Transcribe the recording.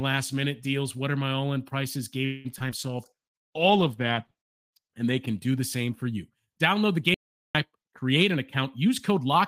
last minute deals? What are my all in prices? Game time solved. All of that. And they can do the same for you. Download the Game app, create an account, use code locked